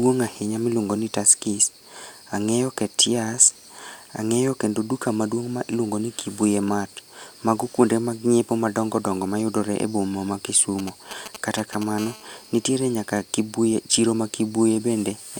maduong' ahinya miluongo ni Tuskys, ang'eyo Khetias, ang'eyo kendo duka maduong' ma iluongo ni Kibuye Matt. Mago kwonde mag ng'iepo madongodongo mayudore e boma ma Kisumu. Kata kamano, niteire nyaka Kibuye chiro ma Kibuye bende.